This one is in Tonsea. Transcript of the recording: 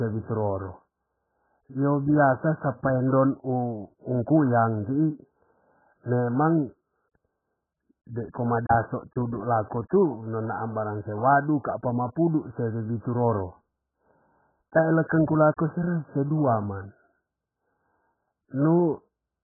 sewitu roro. yo biasa sependon un- unkuyang ti'i, memang dei koma daso tudu lako tu nonaa barang se wadu ka'pa mapudu se wewitu roro. tei lakeng kulako serese dua man. nu